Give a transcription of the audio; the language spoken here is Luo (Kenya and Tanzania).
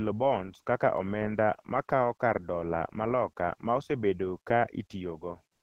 bonds kaka omenda makawo kar dola ma Loka ma osebedo ka itiyogo